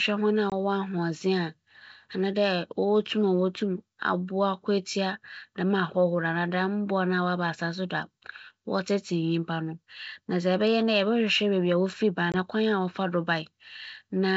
me dze besi famu ma asaase apae ma hͻn nyinara